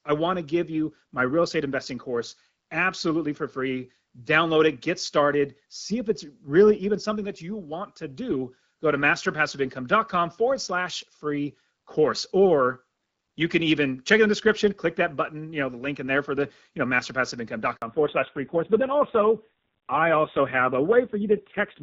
I want to give you my real estate investing course absolutely for free. Download it, get started, see if it's really even something that you want to do. Go to masterpassiveincome.com forward slash free course. Or you can even check in the description, click that button, you know, the link in there for the, you know, masterpassiveincome.com forward slash free course. But then also, I also have a way for you to text